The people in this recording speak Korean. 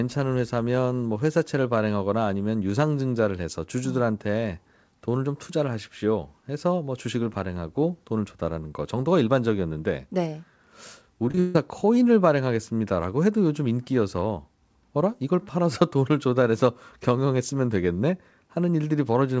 괜찮은 회사면 뭐 회사채를 발행하거나 아니면 유상증자를 해서 주주들한테 돈을 좀 투자를 하십시오 해서 뭐 주식을 발행하고 돈을 조달하는 거 정도가 일반적이었는데 네. 우리 회사 코인을 발행하겠습니다라고 해도 요즘 인기여서 어라 이걸 팔아서 돈을 조달해서 경영했으면 되겠네 하는 일들이 벌어지는